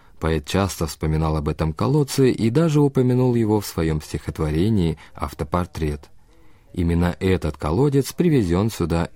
Поэт часто вспоминал об этом колодце и даже упомянул его в своем стихотворении «Автопортрет». Именно этот колодец привезен сюда